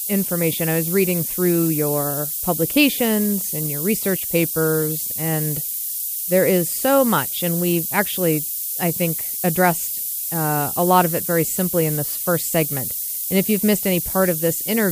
information. I was reading through your publications and your research papers, and there is so much. And we actually, I think, addressed uh, a lot of it very simply in this first segment. And if you've missed any part of this